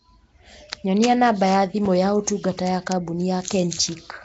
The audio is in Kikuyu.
Nyonia namba ya thimũ yaũtungata ya kambũni ya kenchic